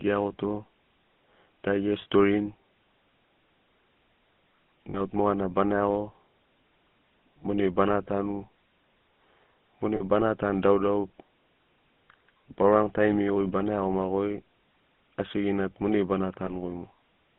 tu ḡeiaḡoto. Tari gestorini au tu moḡana iaḡo, monai bana tanu. Monai bana tanu daudau, ba- urani taimiriḡoi bana iaḡomaḡoi asiḡina tu monai bana tanuḡoi moḡo